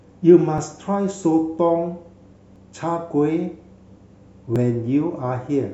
you must try Sotong Char Kway when you are here